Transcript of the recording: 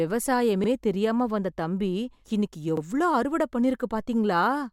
விவசாயமே தெரியாம வந்த தம்பி இன்னிக்கு எவ்ளோ அறுவடை பண்ணிறுக்குப் பாத்தீங்களா?